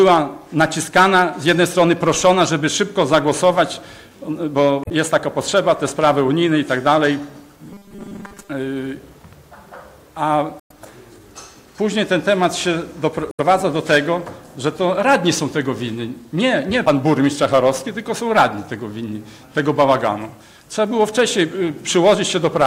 była naciskana, z jednej strony proszona, żeby szybko zagłosować, bo jest taka potrzeba, te sprawy unijne i tak dalej. Yy, a Później ten temat się do, sprowadza do tego, że to radni są tego winni. Nie, nie pan burmistrz Czacharowski, tylko są radni tego winni, tego bałaganu. Trzeba było wcześniej y, przyłożyć się do